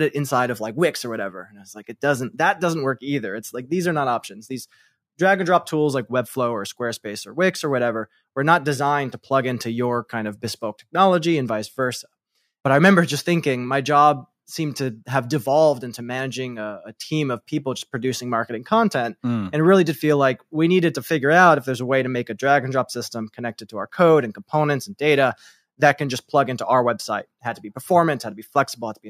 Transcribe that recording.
it inside of like wix or whatever and it's like it doesn't that doesn't work either it's like these are not options these drag and drop tools like webflow or squarespace or wix or whatever were not designed to plug into your kind of bespoke technology and vice versa but i remember just thinking my job seemed to have devolved into managing a, a team of people just producing marketing content mm. and really did feel like we needed to figure out if there's a way to make a drag and drop system connected to our code and components and data that can just plug into our website. It had to be performant, had to be flexible, had to be